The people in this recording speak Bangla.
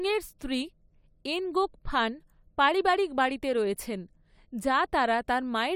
লুংয়ের স্ত্রী, এনগোক ফান, পরিবারিক বাড়িতে রয়েছেন যা তারা তার মায়ের